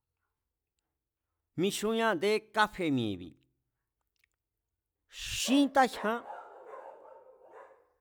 mixúnña a̱nde kafe mi̱e̱i̱bi̱, xín tákjiaán,